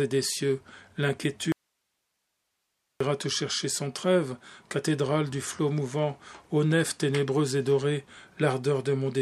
et des cieux, l'inquiétude ira te chercher sans trêve, cathédrale du flot mouvant, aux nefs ténébreuses et dorées, l'ardeur de mon